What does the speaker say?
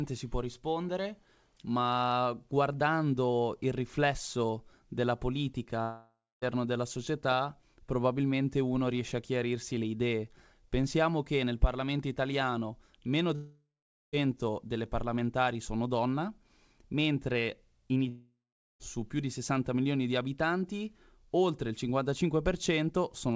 si può rispondere ma guardando il riflesso della politica all'interno della società, probabilmente uno riesce a chiarirsi le idee. Pensiamo che nel Parlamento italiano meno 40% delle parlamentari sono donna, mentre in su più di 60 milioni di abitanti, oltre il 55% sono